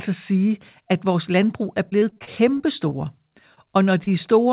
altså sige, at vores landbrug er blevet kæmpestore. Og når de er store,